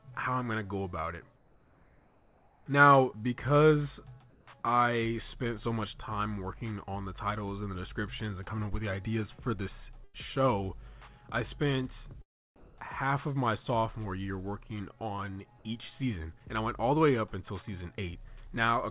how I'm going to go about it. Now, because I spent so much time working on the titles and the descriptions and coming up with the ideas for this show. I spent half of my sophomore year working on each season, and I went all the way up until season 8. Now, uh,